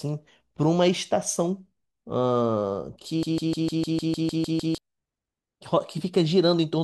assim, para uma estação, ah, que, que ro- que fica girando em torno